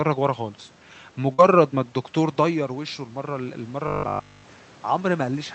ورا خالص مجرد ما الدكتور ضير وشه المره المره اللي بعدها عمرو ما قاليش